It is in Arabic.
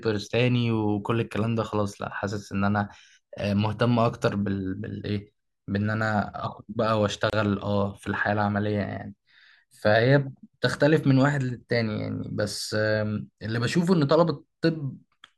بيبرز تاني وكل الكلام ده خلاص لا حاسس إن أنا آه، مهتم أكتر بال بالإيه بإن أنا أخد بقى وأشتغل أه في الحياة العملية يعني فهي بتختلف من واحد للتاني يعني بس آم، اللي بشوفه ان طلبة الطب